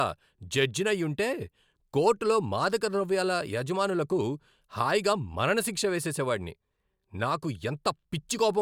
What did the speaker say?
జడ్జినయ్యుంటే కోర్టులో మాదకద్రవ్యాల యజమానులకు హాయిగా మరణశిక్ష వేసేసేవాడిని. నాకు ఎంత పిచ్చి కోపం